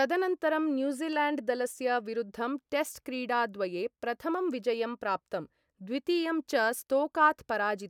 तदनन्तरं न्यूज़िलेण्ड् दलस्य विरुद्धं टेस्ट् क्रीडाद्वये, प्रथमं विजयं प्राप्तम्, द्वितीयं च स्तोकात् पराजितम्।